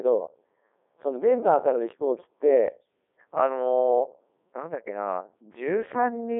ど、そのデンバーからの飛行機って、あの、なんだっけな、13人